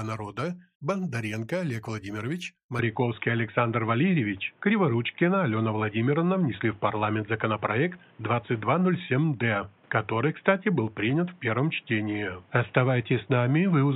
народа» Бондаренко Олег Владимирович, Моряковский Александр Валерьевич, Криворучкина Алена Владимировна внесли в парламент законопроект 2207-Д который, кстати, был принят в первом чтении. Оставайтесь с нами, вы